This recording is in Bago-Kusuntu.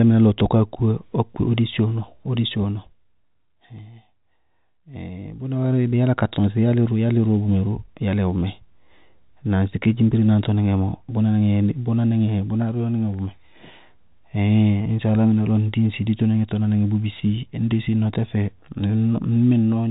álámɩná lɔ ɔ tɔkɔ akúwá, ɔ kpɩ ʋ dési ɔ nɔɔ, ɔ ʋ dési ɔ nɔɔ. bʋná wárí dɩí yála ka tɔŋ sɩ yalɛ ró yálɛ ró, yálɛ ró bʋmɛ ró, yálɛ ró bʋmɛ, na ŋsɩ kedzimbire náñtɔɔ nɩŋɛ mɔɔ bʋná nɩŋɛ hɛɛɛŋ, bʋná nɩŋɛ wɛ, bʋná nɩŋɛ wɛ bʋmɛ, ɛɛin ñŋsɩ álámɩná lɔ ŋ di ditonɩŋɛ ŋsɩ tʋná nɩŋɛ, bʋʋ bisí ñ dési ŋ nɔɔ tɛfɛ ŋñ mí ŋ nɔɔ